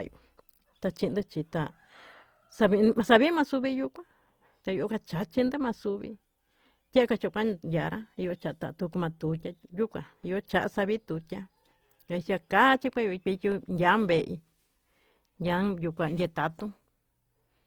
tachindo ticha'a xandi xandi maxuvii yuu kuá, teyuu kandechu kachende maxuu vii yaklan chopa'a yanrá chata tuu matuchiá yuu kua yuu kua xavituchiá vichi kachi tayeyiyu ya'a veí ya'a yuka metatu